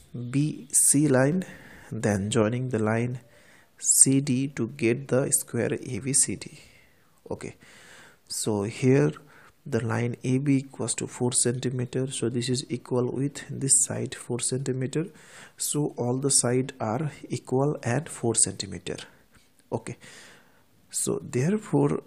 BC line then joining the line CD to get the square ABCD okay so here the line AB equals to 4 centimeter so this is equal with this side 4 centimeter so all the side are equal at 4 centimeter okay so therefore